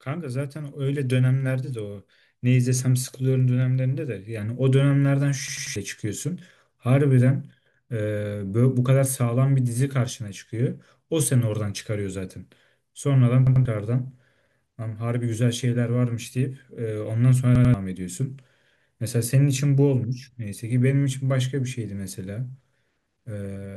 Kanka zaten öyle dönemlerde de o ne izlesem sıkılıyorum dönemlerinde de yani o dönemlerden şu şekilde çıkıyorsun. Harbiden e, bö- bu kadar sağlam bir dizi karşına çıkıyor. O seni oradan çıkarıyor zaten. Sonradan tekrardan "Lan harbi güzel şeyler varmış deyip e, ondan sonra devam ediyorsun. Mesela senin için bu olmuş. Neyse ki benim için başka bir şeydi mesela. E,